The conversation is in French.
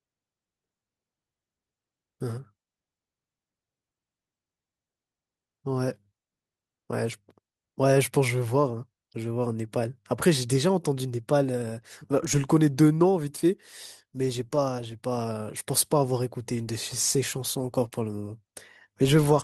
Hein. Ouais. Ouais, je, ouais, je pense que je vais voir. hein. Je vais voir en Népal. Après, j'ai déjà entendu Népal. euh, ben, je le connais de nom, vite fait. mais j'ai pas, j'ai pas, je pense pas avoir écouté une de ch- ses chansons encore pour le moment. Mais je vais voir,